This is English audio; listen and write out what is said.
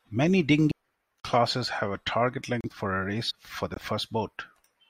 Many dinghy classes have a target length for a race for the first boat.